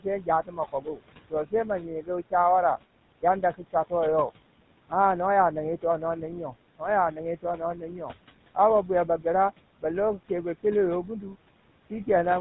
sai njatei mo kogu. Toh sai mo nyigu shawara. yanda ku chotuoi yo. Aa no ya nin yito no yin nyo- no ya nin yito no yin nyo. Har babuya ba gira. ba lou yo ba keluyo gundu. Shikenan